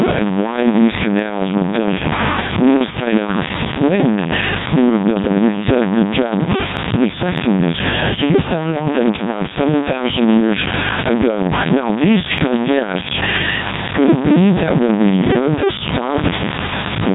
and why these canals were built, we must find out when they were built. And you've done a good job dissecting this. So you found out that it's about 7,000 years ago. Now, these calderas, could it be that when the Earth stopped, for